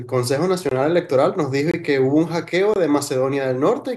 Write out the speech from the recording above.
Consejo Nacional Electoral nos dijo y que hubo un hackeo de Macedonia del Norte y